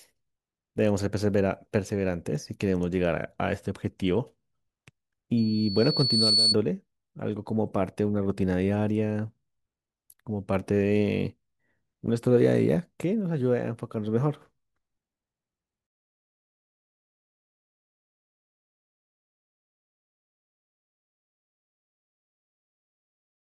debemos ser persevera- perseverantes si queremos llegar a, a este objetivo. Y bueno, continuar dándole algo como parte de una rutina diaria, como parte Nuestra día a día que nos ayude a enfocarnos mejor.